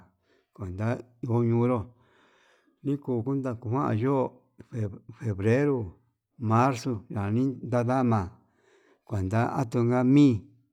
cuenta, nguñunro iko kuenta kayuu yo'ó febrero, marzo, kanii ndadama kuenta atunga mi'í,